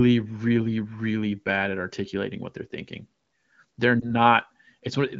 really, really bad at articulating what they're thinking. They're not. It's what